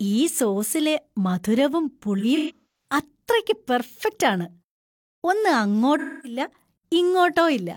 ഈ സോസിലെ മധുരവും പുളിയും അത്രയ്‌ക്ക് പെർഫെക്ട് ആണ്; ഒന്ന് അങ്ങോട്ടോ ഇങ്ങോട്ടോ ഇല്ല.